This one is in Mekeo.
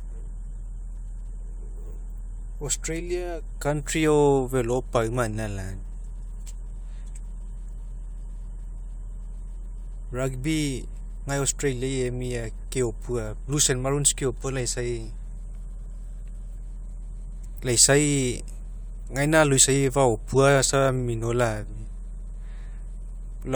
Australia country ao felo pauma anina lani rugby gae australia'i emia keopua blues and maroons keopua laisai. Laisai gaina aloisai faopua safe mino lafia